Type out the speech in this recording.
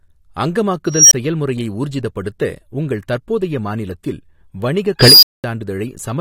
அங்கமாக்குதல் செயல்முறையை ஊர்ஜிதப்படுத்த, உங்கள் தற்போதைய மாநிலத்தில் வணிகக் சான்றிதழை